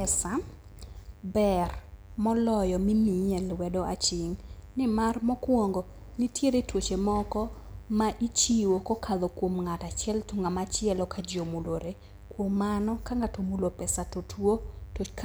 mpesa ber moloyo mimiyi e lwedo aching' nimar mokwongo, nitiere tuoche moko ma ichiwo kokalo kuom ng'ata chiel to ng'ama chielo kajii omulore . Kuom mano kang'ato omulo pesa to tuo to okawo